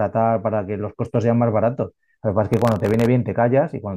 abaratar, para que los costos sean más baratos, lo que pasa es que cuando te viene bien te callas y cuando